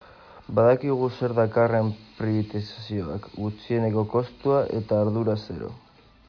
Badakigu zer dakarren pribatizazioak, gutxieneko kostua eta ardura zero.